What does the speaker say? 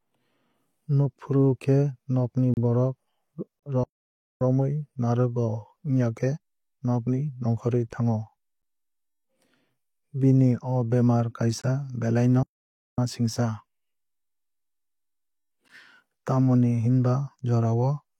Nukfru khe nog ni borok rok ramui narago wngya khe nogni nongkhorwui thango. Bini o bemar kaisa belai no singsa. Tamoni hinba jorao